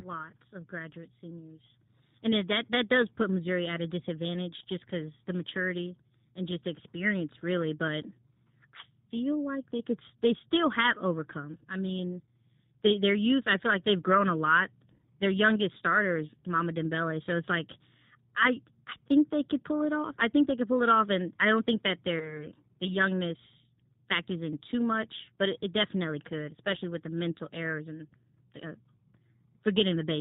Lots of graduate seniors, and that that does put Missouri at a disadvantage just because the maturity and just experience, really. But feel like they could they still have overcome. I mean, they, their youth, I feel like they've grown a lot. Their youngest starter is Mama Dembele, so it's like I I think they could pull it off. I think they could pull it off and I don't think that their the youngness factors in too much, but it, it definitely could, especially with the mental errors and uh, forgetting the